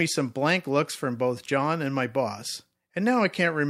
me some blank looks from both John and my boss, and now I can't